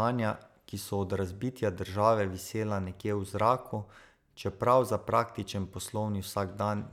ki so od razbitja države visela nekje v zraku, čeprav za praktičen poslovni vsakdan